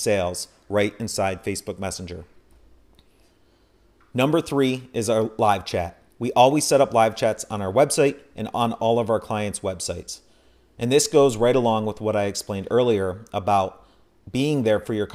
sales right inside Facebook Messenger. Number three is our live chat we always set up live chats on our website and on all of our clients' websites. And this goes right along with what I explained earlier about being there for your